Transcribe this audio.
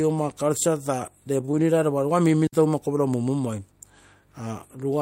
rigomma culture taa ropa rugan minmintogimo kopiro munmunmoi,